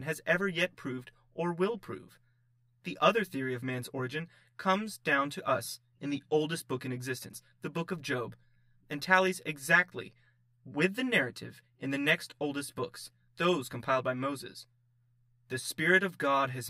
has ever yet proved or will prove? The other theory of man's origin comes down to us in the oldest book in existence, the Book of Job, and tallies exactly with the narrative in the next oldest books, those compiled by Moses. The Spirit of God has